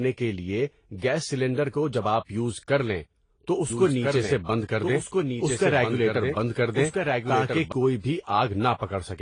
کے لئے gas cylinder کو جب آپ یوز کرلیں تو اُس کو نیچے سے بند کردیں اُس کا ریگولیٹر بند کردیں تاکہ کوئی بھی آگ نہ پکڑ سکے.